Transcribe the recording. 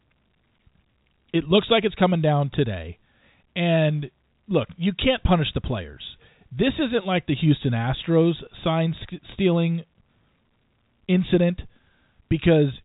it looks like it's coming down today. And look, you can't punish the players. This isn't like the Houston Astros sign stealing incident because